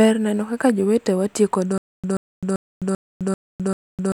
ber neno kaka jowetewa tieko